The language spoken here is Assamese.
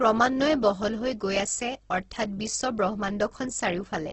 ক্ৰমান্বয়ে বহল হৈ গৈ আছে অৰ্থাৎ বিশ্ব ব্ৰহ্মাণ্ডখন চাৰিওফালে